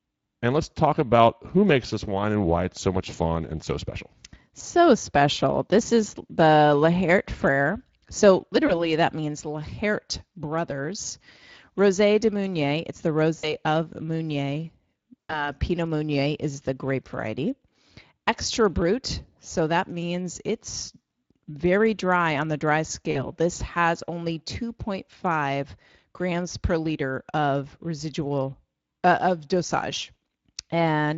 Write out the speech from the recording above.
And let's talk about who makes this wine and why it's so much fun and so special so special. This is the Laherte Frères. So literally that means Laherte brothers. Rosé de Meunier, it's the rosé of Meunier. Pinot Meunier is the grape variety. Extra brut, so that means it's very dry on the dry scale. This has only 2.5 grams per liter of residual uh, of dosage, and